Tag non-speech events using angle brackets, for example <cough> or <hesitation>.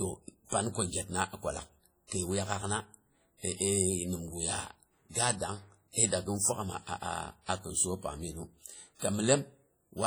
to pan ku giyatna kwallak, kai wuyak na <hesitation> nimgu ya ga danga ai da ghim fuwagham a a a khin soi pang minnu. Ta myellim